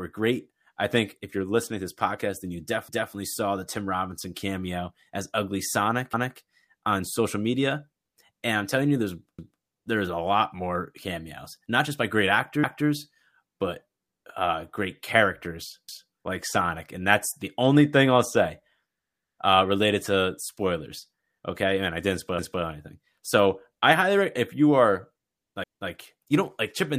were great. I think if you're listening to this podcast, then you definitely saw the Tim Robinson cameo as Ugly Sonic on social media. And I'm telling you, there's there's a lot more cameos, not just by great actors, but uh, great characters like Sonic. And that's the only thing I'll say uh, related to spoilers. Okay. And I didn't spoil anything. So I highly recommend if you are like, you know, like Chip 'n